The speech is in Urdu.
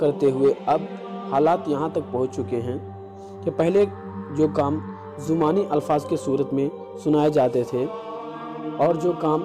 کرتے ہوئے اب حالات یہاں تک پہنچ چکے ہیں کہ پہلے جو کام زمانی الفاظ کے صورت میں سنائے جاتے تھے اور جو کام